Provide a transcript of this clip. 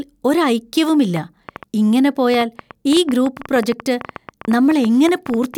ഒരു ഐക്യവും ഇല്ല; ഇങ്ങനെ പോയാൽ ഈ ഗ്രൂപ്പ് പ്രൊജക്ട് നമ്മൾ എങ്ങനെ